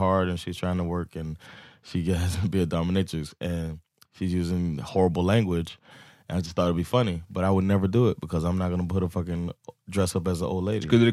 hard and she's trying to work and she has to be a dominatrix and she's using horrible language. And I just thought it'd be funny, but I would never do it because I'm not gonna put a fucking dress up as an old lady. Skulle are